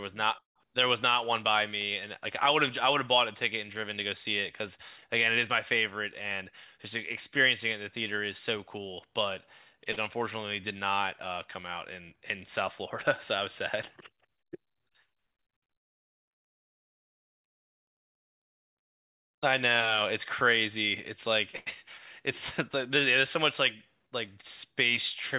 was not there was not one by me and like I would have I would have bought a ticket and driven to go see it because again it is my favorite and just e-, experiencing it in the theater is so cool but it unfortunately did not uh, come out in in South Florida, so I was sad. I know it's crazy. It's like it's there's, yeah, there's so much like like space trippy